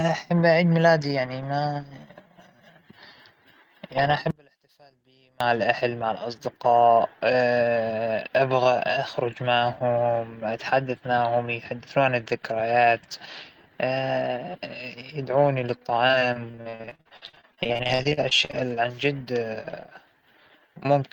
مؤمنة بالأشباح، اام- أعتقد إنها إختلاف وجهات نظر، و الناس اللى يؤمنون بيها متأثرين بال- بالفكر الغربى شوى، وقصص الرعب وهاى الشغلات، واللى ما بيامنوا فيها أظن إنهم ما جت دخلوا